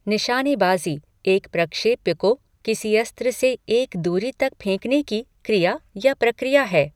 निशानेबाजी, एक प्रक्षेप्य को किसी अस्त्र से एक दूरी तक फेंकने की क्रिया या प्रक्रिया है।